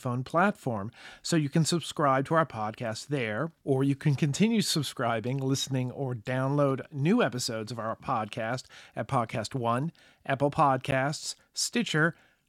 platform, so you can subscribe to our podcast there, or you can continue subscribing, listening, or download new episodes of our podcast at Podcast One, Apple Podcasts, Stitcher,